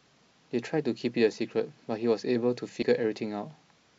they tried to keep it a secret but he was able to figure everything out